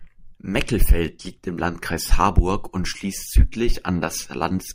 Meckelfeld liegt im Landkreis Harburg und schließt südlich an das Landesgebiet